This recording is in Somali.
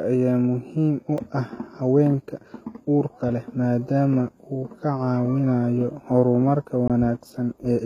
ayaa muhiim u ah haweenka uurka leh maadaama uu ka caawinayo horumarka wanaagsan ee